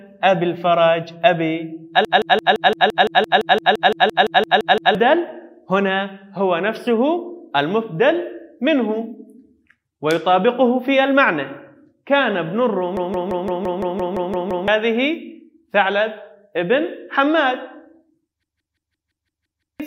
أبي الفرج أبي البدل هنا هو نفسه المبدل منه ويطابقه في المعنى كان ابن الرومي لأستاذه ثعلب ابن حماد